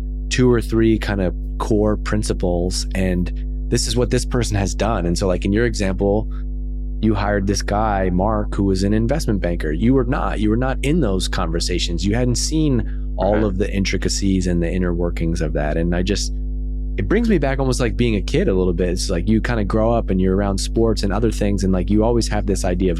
two or three kind of core principles, and this is what this person has done. And so, like in your example, you hired this guy Mark, who was an investment banker. You were not. You were not in those conversations. You hadn't seen all of the intricacies and the inner workings of that. And I just it brings me back almost like being a kid a little bit. It's like you kind of grow up and you're around sports and other things. And like you always have this idea of